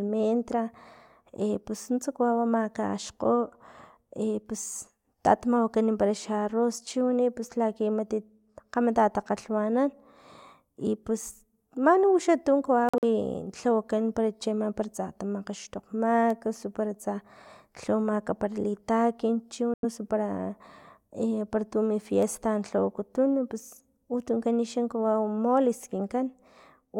almendra, pus nuntsa kawau makgaxkgo pus tamawakani xa arroz chiwani pus laki mati kgama tatakgalhwanan, i pus mani uxa tu kawawi i lhawakan para chiama para tsa tamakgaxtokgmak, osu para tsa lhawamak para litakin, chiwani para para tu wi fiesta lhawakutun pus utunkani xa kawau mole skinkan, u